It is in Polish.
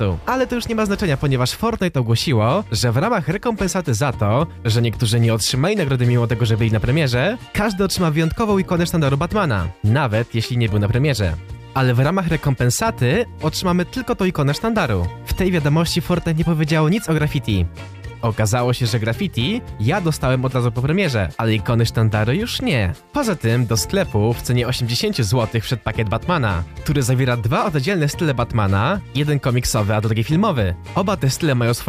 Ale to już nie ma znaczenia, ponieważ Fortnite ogłosiło, że w ramach rekompensaty za to, że niektórzy nie otrzymali nagrody mimo tego, że byli na premierze, każdy otrzyma wyjątkową ikonę sztandaru Batmana, nawet jeśli nie był na premierze ale w ramach rekompensaty otrzymamy tylko tą ikonę sztandaru. W tej wiadomości Fortnite nie powiedziało nic o graffiti. Okazało się, że graffiti ja dostałem od razu po premierze, ale ikony sztandaru już nie. Poza tym do sklepu w cenie 80 zł wszedł pakiet Batmana, który zawiera dwa oddzielne style Batmana, jeden komiksowy, a drugi filmowy. Oba te style mają swoje